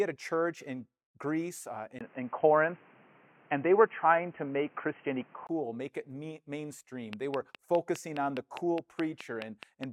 had a church in Greece, uh, in, in Corinth, and they were trying to make Christianity cool, make it me- mainstream. They were focusing on the cool preacher and, and